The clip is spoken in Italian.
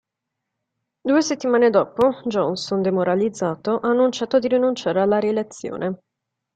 Due settimane dopo, Johnson, demoralizzato, ha annunciato di rinunciare alla rielezione.